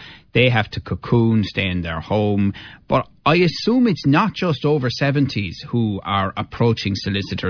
they have to cocoon, stay in their home. But I assume it's not just over 70s who are approaching solicitors